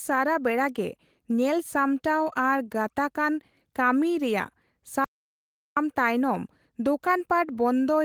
ᱥᱟᱨᱟ ᱵᱮᱲᱟᱜᱮ ᱧᱮᱞ ᱥᱟᱢᱴᱟᱣ ᱟᱨ ᱜᱟᱛᱟᱜᱼᱟᱱ ᱠᱟ.ᱢᱤᱭ ᱨᱮᱭᱟᱜ ᱥᱟᱥᱮᱛ ᱛᱟᱭᱱᱚᱢ ᱫᱳᱠᱟᱱᱯᱟᱴ ᱵᱚᱱᱫᱚᱭ